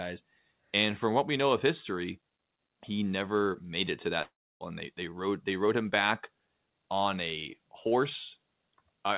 guys." And from what we know of history, he never made it to that and they they rode they rode him back on a horse, uh,